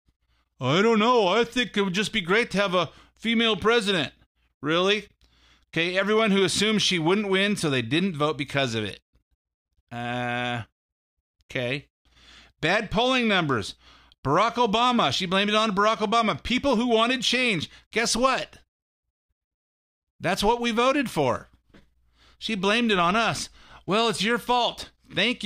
I don't know. I think it would just be great to have a female president. Really? Okay, everyone who assumed she wouldn't win, so they didn't vote because of it. Uh, okay. Bad polling numbers. Barack Obama. She blamed it on Barack Obama. People who wanted change. Guess what? That's what we voted for. She blamed it on us. Well, it's your fault. Thank